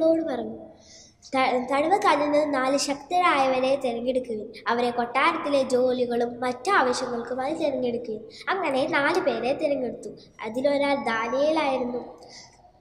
പറഞ്ഞു തടവുകാലിന് നാല് ശക്തരായവരെ തിരഞ്ഞെടുക്കുകയും അവരെ കൊട്ടാരത്തിലെ ജോലികളും മറ്റു ആവശ്യങ്ങൾക്കുമായി തിരഞ്ഞെടുക്കുകയും അങ്ങനെ നാല് പേരെ തിരഞ്ഞെടുത്തു അതിലൊരാൾ ദാനിയലായിരുന്നു